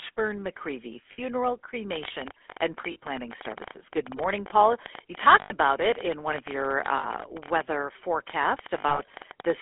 Washburn McReavy Funeral Cremation and Pre Planning Services. Good morning, Paul. You talked about it in one of your uh, weather forecasts about the